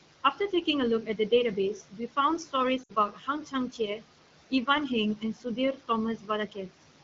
after taking a look at the database we found stories about Hang Chang Chieh Ivan Heng and Sudhir Thomas Vadaketh